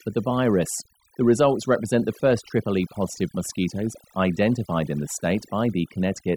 for the virus. The results represent the first triple E positive mosquitoes identified in the state by the Connecticut